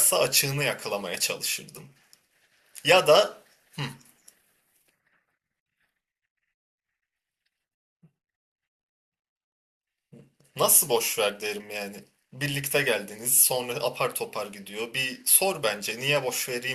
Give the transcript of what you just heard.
açığını yakalamaya çalışırdım. Ya da Nasıl boş ver derim yani. Birlikte geldiniz, sonra apar topar gidiyor. Bir sor bence, niye boş vereyim